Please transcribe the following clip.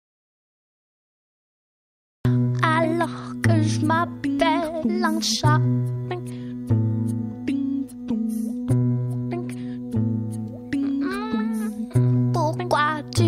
Eh, sebenarnya